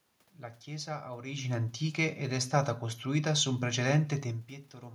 La chiesa ha origini antiche ed è stata costruita su un precedente tempietto